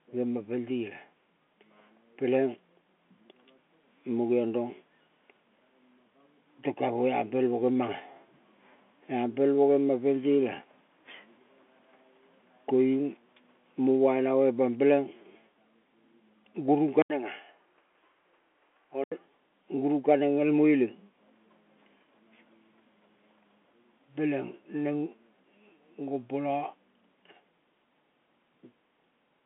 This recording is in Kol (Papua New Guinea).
Gema pel tela peleng mo geong rong tong ka mo ampel mo gemanga. Ampel mo gemang pel tela-a koiung mo bai namo ipang peleng gurung kanenga ol el. Mueleng peleng neng gompola